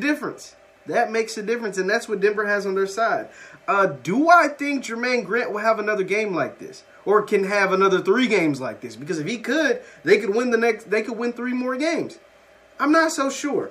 difference. That makes a difference, and that's what Denver has on their side. Uh, do I think Jermaine Grant will have another game like this? Or can have another three games like this? Because if he could, they could win the next they could win three more games. I'm not so sure.